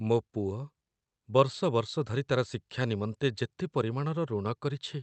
ମୋ ପୁଅ ବର୍ଷ ବର୍ଷ ଧରି ତା'ର ଶିକ୍ଷା ନିମନ୍ତେ ଯେତେ ପରିମାଣର ଋଣ କରିଛି,